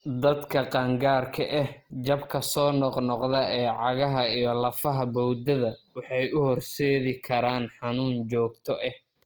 Dadka qaangaarka ah, jabka soo noqnoqda ee cagaha iyo lafaha bowdada waxay u horseedi karaan xanuun joogto ah.